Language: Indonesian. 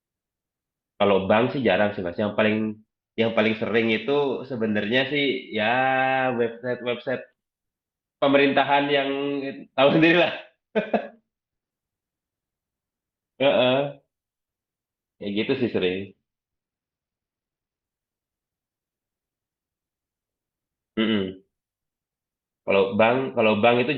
kalau bank sih jarang sih mas yang paling yang paling sering itu sebenarnya sih ya website website pemerintahan yang eh, tahu sendiri lah Heeh. kayak gitu sih sering Mm-mm. Kalau bank, kalau bank itu